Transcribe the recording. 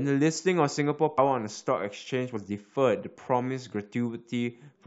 the listing of Singapore Power on the stock exchange was deferred the promised gratuity for